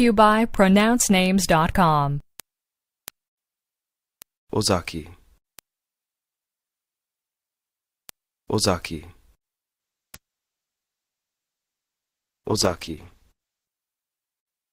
you by pronouncenames.com. Ozaki. Ozaki. Ozaki.